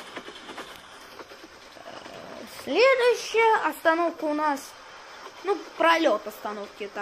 Следующая остановка у нас, ну, пролет остановки, так